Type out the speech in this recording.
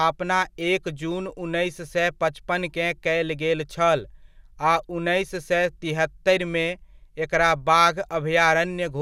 स्थापना एक जून, उन्नैस सए पचपनकेँ कयल गेल छल आ उन्नैस सए तिहत्तरिमे, एकरा बाघ अभयारण्य